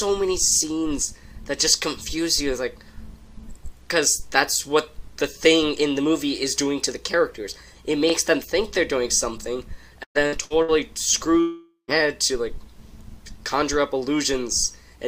many scenes that just confuse you, like, because that's what the thing in the movie is doing to the characters. It makes them think they're doing something, and then totally screws head to like conjure up illusions